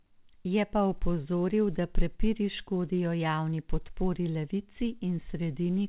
Je pa opozoril, da prepiri škodijo javni podpori levici in sredini